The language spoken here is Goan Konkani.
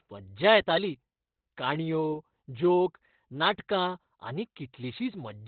मज्जा येताली. काणयो, जोक, नाटकां आनी कितलिशीच मज्जा!